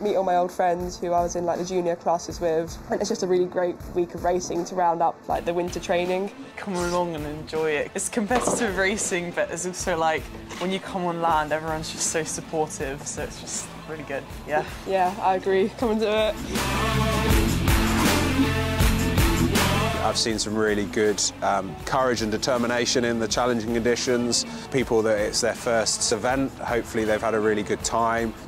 meet all my old friends who I was in like the junior classes with, and it's just a really great week of racing to round up like the winter training. Come along and enjoy it. It's competitive racing, but it's also like when you come on land, everyone's just so supportive, so it's just really good. Yeah. Yeah, I agree. Come and do it. I've seen some really good um, courage and determination in the challenging conditions. People that it's their first event, hopefully they've had a really good time.